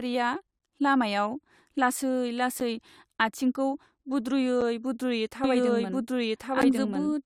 लामायाव लासै लासै आथिंखौ बुद्रुयै बुद्रुयै थाबायदोंमोन आं जोबोद